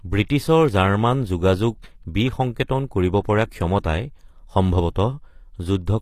ব্ৰিটিছৰ জাৰ্মান যোগাযোগ বিসংকেতন কৰিব পৰা ক্ষমতাই সম্ভৱতঃ যুদ্ধখন